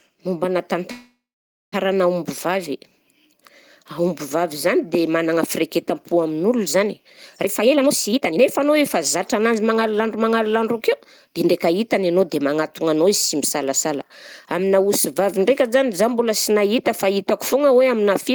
Mombanà tantaranà ombivavy, aombivavy izany de managna firaiketam-po amin'olona izany, rehefa ela anao sy hitany nefa anao efa zatra ananjy magnal'andro magnal'andro akeo dia ndraika hitany anao dia manatogna anao izy sy misalasala, aminà osivavy ndraika zany za mbola sy nahita fa hitako foagna hoe aminà